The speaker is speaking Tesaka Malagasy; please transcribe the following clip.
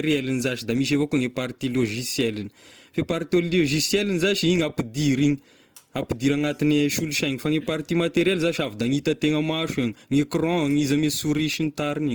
materieleny zashy da misy avao koa ny partie logiciel-ny, fa partie logociel-ny zashy igny ampidiry igny, ampidiry anatign'ny solosaina, fa ny partie materielle zashy avy da ny hita tegna maso igny, ny ecran ny izy ame souris sy ny tarigny